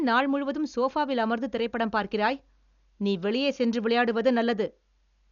நாள் முழுவதும் சோபாவில் அமர்ந்து திரைப்படம் பார்க்கிறாய்? நீ வெளியே சென்று விளையாடுவது நல்லது!